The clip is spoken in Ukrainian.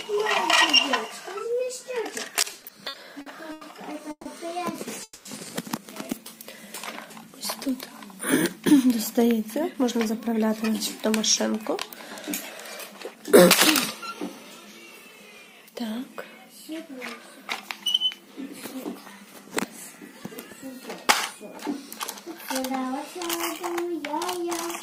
Ось тут достається, можна заправляти ту машинку. Так. Продалася.